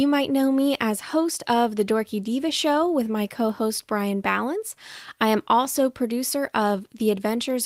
might know me as host of The Dorky Diva Show with my co host Brian Balance. I am also producer of The Adventures